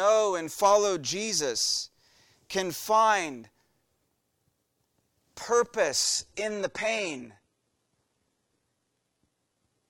know and follow Jesus can find purpose in the pain.